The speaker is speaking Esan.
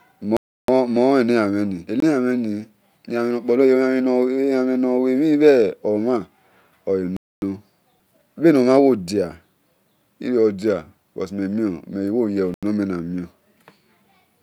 elamhen nor luemhen bhomhan ole nor cose me mion mewo yelo no mhe, na mion,